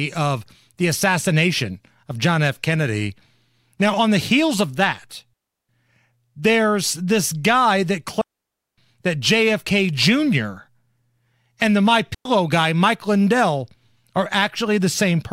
of the assassination of John F. Kennedy. Now, on the heels of that, there's this guy that claims that JFK Jr. and the My Pillow guy, Mike Lindell, are actually the same